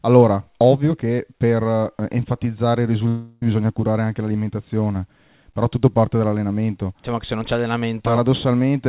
Allora, ovvio che per eh, enfatizzare i risultati bisogna curare anche l'alimentazione, però tutto parte dall'allenamento. Diciamo che se non c'è allenamento... Paradossalmente